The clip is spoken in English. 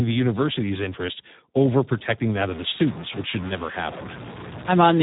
the university's interest over protecting that of the students, which should never happen. I'm on